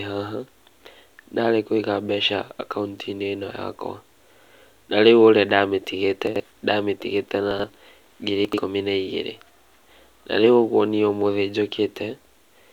haha ndarĩ kũiga mbeca akaũntinĩ ĩno yakwa, na rĩu ũrĩa ndamĩtigĩe ndamĩtigĩte na ngiri ikũmi na igĩrĩ, na rĩu nĩĩ ũguo nĩĩ ũmũthĩ njũkĩte